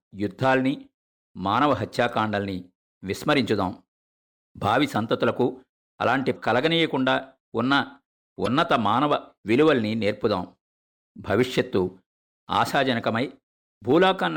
యుద్ధాల్ని మానవ హత్యాకాండల్ని విస్మరించుదాం భావి సంతతులకు అలాంటి కలగనీయకుండా ఉన్న ఉన్నత మానవ విలువల్ని నేర్పుదాం భవిష్యత్తు ఆశాజనకమై భూలాకాన్నక